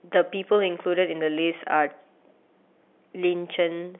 the people included in the list are Lin Chen